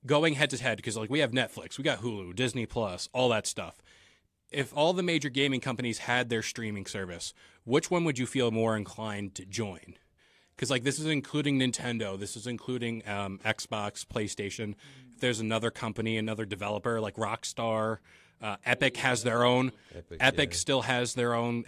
going head to head because like we have Netflix, we got Hulu, Disney Plus, all that stuff. If all the major gaming companies had their streaming service, which one would you feel more inclined to join? Because like this is including Nintendo, this is including um, Xbox, PlayStation. If mm. there's another company, another developer like Rockstar, uh, Epic has their own. Epic, Epic yeah. still has their own